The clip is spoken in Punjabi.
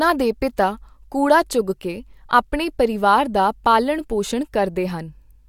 ਦੇ ਪਿਤਾ ਕੂੜਾ ਚੁਗਕੇ ਆਪਣੇ ਪਰਿਵਾਰ ਦਾ ਪਾਲਣ ਪੌਸ਼ਣ ਕਰਦੇ ਹਨ।